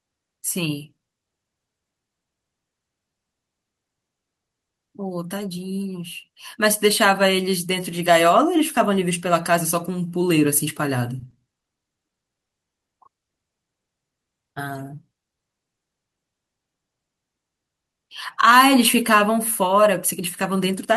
Sim. Oh, tadinhos. Mas tu deixava eles dentro de gaiola ou eles ficavam livres pela casa só com um puleiro assim espalhado? Ah. Ah, eles ficavam fora. Eu pensei que eles ficavam dentro da